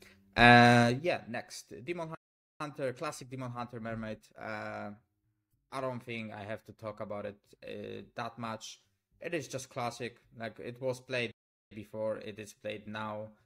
yeah, next. Demon Hunter, classic Demon Hunter Mermaid. I don't think I have to talk about it that much. It is just classic. Like it was played before, it is played now